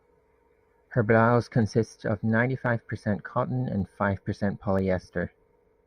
Her blouse consists of ninety-five percent cotton and five percent polyester.